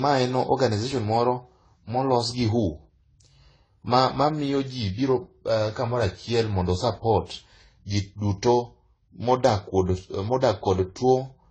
mae en organization moro molos gi WHO. Ma ma miyo ji biro kamoro achiel mondo o support ji duto modak kod modak kod tuo